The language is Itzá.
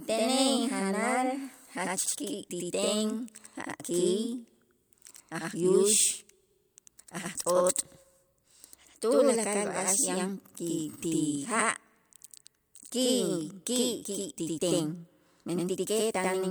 Intenej injanal jach ki' ti ten a' käy, ajyux, ajt'ot' tulakal b'a'ax yan ki ti ja' ki' ki' ki' ti ten, mentäjkej tan in